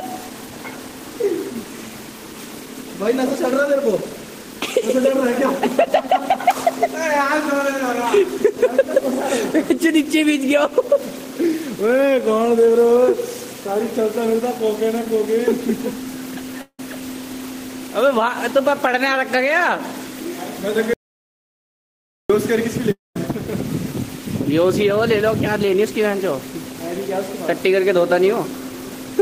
भाई नशा चढ़ रहा तेरे को नीचे बीच गया ओए कौन देख रहे हो सारी चलता फिरता कोके ना कोके अबे वहां तो पढ़ने आ रखा गया मैं तो बेहोश करके ले लो ही हो ले लो क्या लेनी उसकी बहन जो टट्टी करके धोता नहीं हो